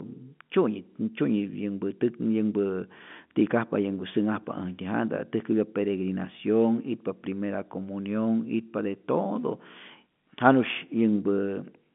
tzyunyi tzyunyi yänhpä täk yänhpa ti'kajpa yänhpä sä'nhajpa äjtyä janta, täjkäpya peregrinacion, itpa primera comunionh, itpa de todooo, janu'sy yänhpä